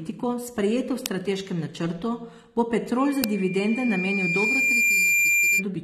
politiko, sprejeto v strateškem načrtu, bo Petrol za dividende namenil dobro tretjino čistega